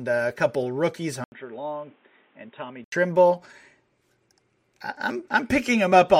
uh, a couple rookies, Hunter Long and Tommy Tremble. I'm I'm picking him up